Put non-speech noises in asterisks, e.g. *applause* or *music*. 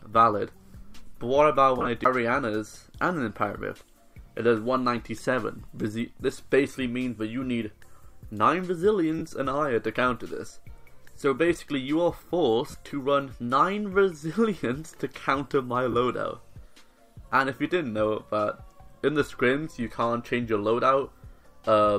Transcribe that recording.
valid. But what about when I do Ariana's and an imperative? It does 197. This basically means that you need 9 resilience and higher to counter this. So basically you are forced to run 9 *laughs* resilience to counter my loadout. And if you didn't know that, in the scrims you can't change your loadout, um,